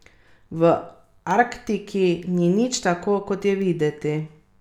V Arktiki ni nič tako, kot je videti.